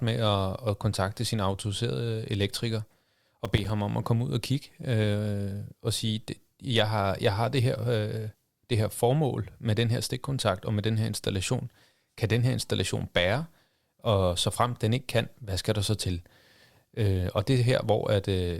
med at, at kontakte sin autoriserede elektriker og bede ham om at komme ud og kigge øh, og sige, det, jeg, har, jeg har det her, øh, det her formål med den her stikkontakt og med den her installation. Kan den her installation bære? Og så frem den ikke kan, hvad skal der så til? Øh, og det er her, hvor at øh,